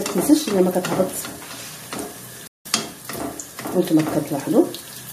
الا ما كتهبط وانتم كتلاحظوا